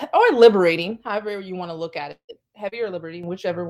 or liberating, however you want to look at it, heavy or liberating, whichever